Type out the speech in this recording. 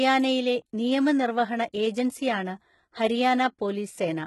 ഹരിയാനയിലെ നിയമ നിർവ്വഹണ ഏജൻസിയാണ് ഹരിയാന പോലീസ് സേന.